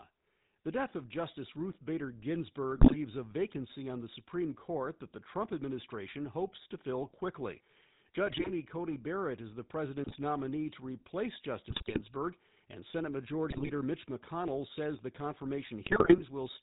The death of Justice Ruth Bader Ginsburg leaves a vacancy on the Supreme Court that the Trump administration hopes to fill quickly. Judge Amy Coney Barrett is the president's nominee to replace Justice Ginsburg, and Senate Majority Leader Mitch McConnell says the confirmation hearings will